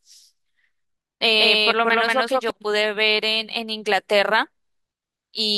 Eh, por lo menos lo que yo pude ver en en Inglaterra y,